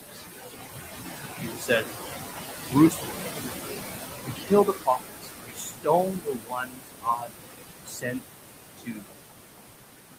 lives? Jesus says, Jerusalem, you kill the prophets and you stone the ones God sent to you.